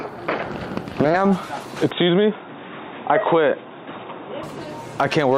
this. Ma'am, excuse me? I quit. I can't work